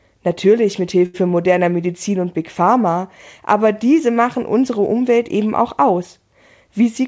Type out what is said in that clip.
Natürlich mit Hilfe moderner Medizin und Big Pharma, aber diese machen unsere Umwelt eben auch aus. Wie sie